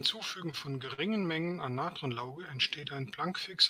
Hinzufügen von geringen Mengen an Natronlauge entsteht ein